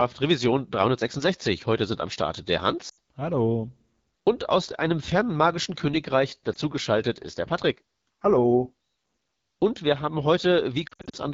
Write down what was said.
Draft Revision 366. Heute sind am Start der Hans. Hallo. Und aus einem fernen magischen Königreich dazugeschaltet ist der Patrick. Hallo. Und wir haben heute, wie könnte es anders